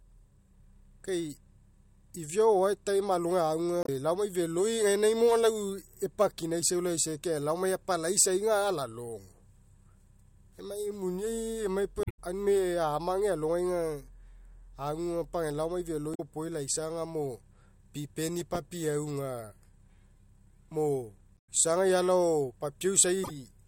kai ifiao o'oae time alogai agu ega laomai feloi gainamo aga lau epakinaisau laisai ke ega laomai apalai isai aga alalogo. Emai muniai emai pau aunimai amage alogai agu aga pau ega laomai feloi laopoi laisa agamo pipeni papiauga mo isagai alao papiau isai